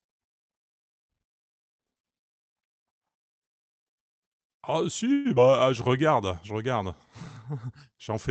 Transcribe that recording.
Ah si, bah ah, je regarde, je regarde. J'en fais